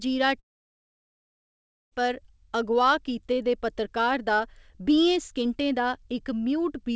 जजीरा पर अगोआह् कीते दे पत्रकार दा बीहें सकिंटें दा इक म्यूट